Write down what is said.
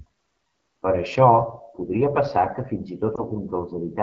Per això, podria passar que fins i tot alguns dels